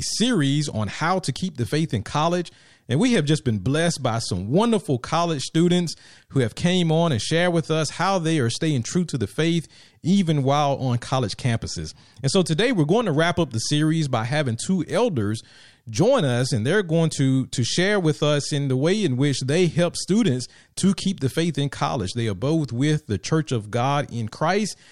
series on how to keep the faith in college, and we have just been blessed by some wonderful college students who have came on and shared with us how they are staying true to the faith even while on college campuses. And so today we're going to wrap up the series by having two elders join us and they're going to to share with us in the way in which they help students to keep the faith in college. They are both with the Church of God in Christ